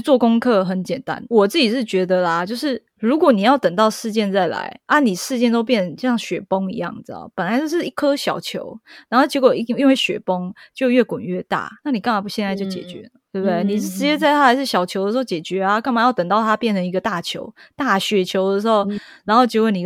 做功课很简单。我自己是觉得啦，就是如果你要等到事件再来啊，你事件都变像雪崩一样，你知道，本来就是一颗小球，然后结果因因为雪崩就越滚越大，那你干嘛不现在就解决？对不对？你是直接在它还是小球的时候解决啊？干嘛要等到它变成一个大球、大雪球的时候，然后结果你